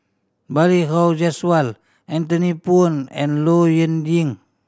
Balli Kaur Jaswal Anthony Poon and Low Yen Ying